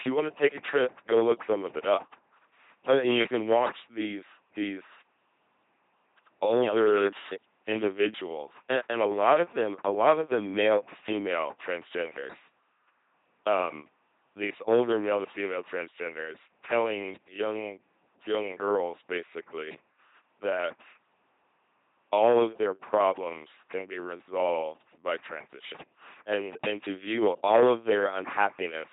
you want to take a trip, go look some of it up, uh, and you can watch these these older individuals, and, and a yeah. lot of them a lot of them male to female transgenders. Um, these older male to female transgenders telling young young girls basically that all of their problems can be resolved by transition and and to view all of their unhappiness